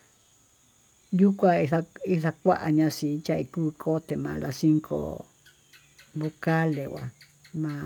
yuu kuá ixakuañí inxichaí kukoté ma'a la cinco vocales, ma'a